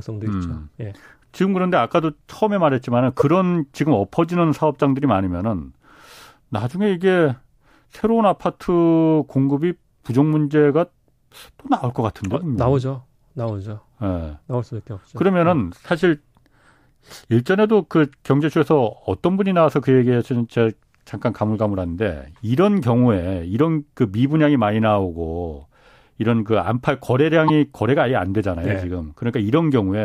가능성도 있죠. 음. 예. 지금 그런데 아까도 처음에 말했지만 그런 지금 엎어지는 사업장들이 많으면은 나중에 이게 새로운 아파트 공급이 부족 문제가 또 나올 것 같은데. 어, 나오죠. 나오죠. 네. 나올 수밖에 없죠. 그러면은 네. 사실 일전에도 그 경제쇼에서 어떤 분이 나와서 그 얘기하시는 제가 잠깐 가물가물한데 이런 경우에 이런 그 미분양이 많이 나오고 이런 그 안팔 거래량이 거래가 아예 안 되잖아요 네. 지금. 그러니까 이런 경우에